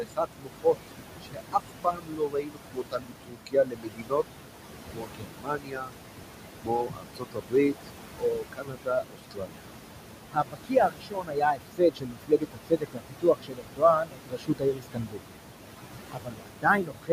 בריכת מוחות שאף פעם לא ראינו כמותה מטורקיה למדינות כמו גרמניה, כמו ארצות הברית או קנדה, אוסטרליה. הבקיע הראשון היה ההפסד של מפלגת הצדק והפיתוח של ארדואן את ראשות העיר איסטנבול. אבל הוא עדיין אוחז